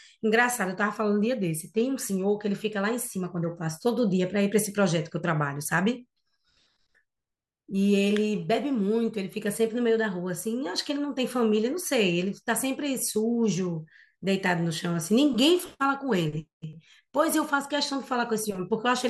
engraçado, eu estava falando um dia desse, tem um senhor que ele fica lá em cima quando eu passo, todo dia, para ir para esse projeto que eu trabalho, sabe? E ele bebe muito, ele fica sempre no meio da rua, assim. Acho que ele não tem família, não sei. Ele tá sempre sujo, deitado no chão, assim. Ninguém fala com ele. Pois eu faço questão de falar com esse homem, porque eu acho